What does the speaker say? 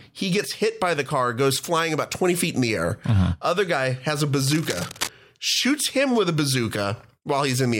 He gets hit by the car, goes flying about 20 feet in the air. Uh-huh. Other guy has a bazooka, shoots him with a bazooka while he's in the